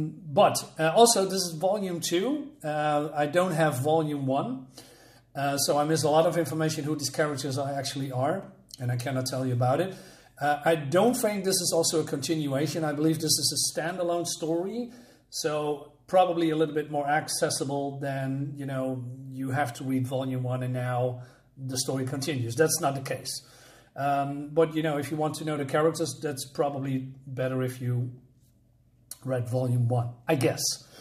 but uh, also, this is volume two. Uh, I don't have volume one. Uh, so I miss a lot of information who these characters actually are, and I cannot tell you about it. Uh, I don't think this is also a continuation. I believe this is a standalone story, so probably a little bit more accessible than, you know, you have to read volume one and now the story continues. That's not the case. Um, but, you know, if you want to know the characters, that's probably better if you read volume one, I guess.